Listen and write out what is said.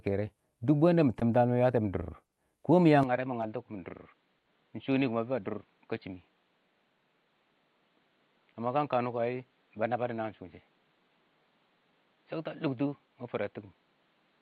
kɛrɛ, dʊk bɛ ɪng da mɪ tɪmtɔ kɛ mɪ dʊrdʊr, kɔ mɪ ya ngarɛ mɪ ngaltɔ kɔ mɪ dʊrdʊr, ɪng shɔ nɪ kʊma bɛba dur katshɪm mɪ, amma kang ka nɔ kɔ ba naba dɔ naan shʊ nɛ, shakta lʊktʊ, ma fwaratɪkɪm ma fwaratɪkɪm.